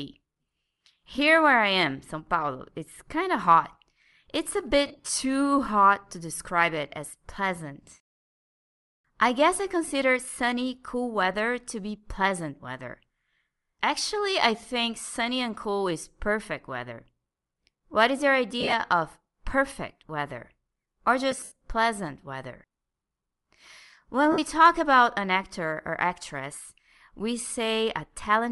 be? Here where I am, Sao Paulo, it's kind of hot. It's a bit too hot to describe it as pleasant. I guess I consider sunny, cool weather to be pleasant weather. Actually, I think sunny and cool is perfect weather. What is your idea of perfect weather? Or just pleasant weather? When we talk about an actor or actress, we say a talented